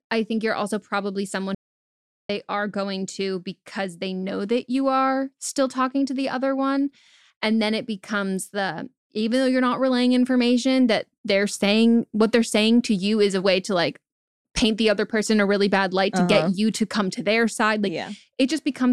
I think you're also probably someone they are going to because they know that you are still talking to the other one. And then it becomes the, even though you're not relaying information, that they're saying what they're saying to you is a way to like paint the other person a really bad light to uh-huh. get you to come to their side. Like yeah. it just becomes